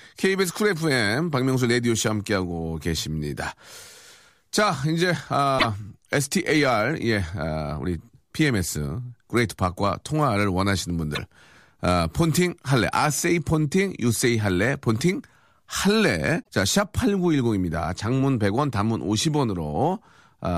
KBS 쿨 FM 박명수 레디오 씨 함께하고 계십니다. 자, 이제 아, STAR 예, 아, 우리 PMS 그레이트 박과 통화를 원하시는 분들 아, 폰팅 할래. 아세이 폰팅, 유세이 할래. 폰팅 할래. 자, 샵 8910입니다. 장문 100원, 단문 50원으로